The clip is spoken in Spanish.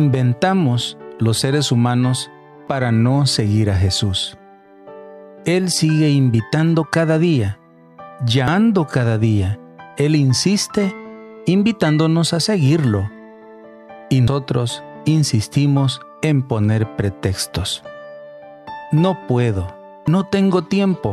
inventamos los seres humanos para no seguir a Jesús? Él sigue invitando cada día, llamando cada día. Él insiste invitándonos a seguirlo. Y nosotros insistimos en poner pretextos. No puedo, no tengo tiempo,